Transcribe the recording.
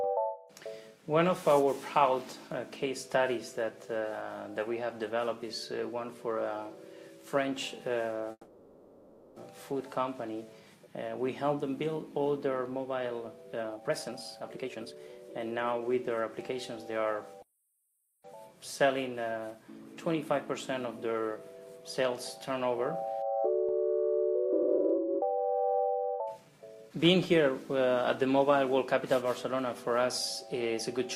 One of our proud uh, case studies that, uh, that we have developed is uh, one for a French uh, food company. Uh, we helped them build all their mobile uh, presence applications, and now with their applications, they are selling 25% of their sales turnover being here uh, at the Mobile World Capital Barcelona for us is a good